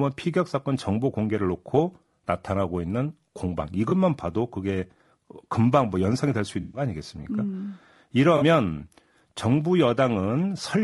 피격 사건 정보 공개를 놓고 나타나고 있는 공방 이것만 봐도 그게 금방 뭐 연상이 될 수 있는 아니겠습니까? 음. 이러면 정부 여당은 설령